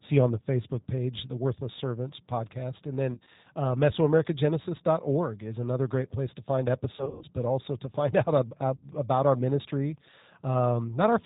see on the Facebook page the Worthless Servants podcast. And then uh, Mesoamericagenesis.org is another great place to find episodes, but also to find out ab- ab- about our ministry. Um, not our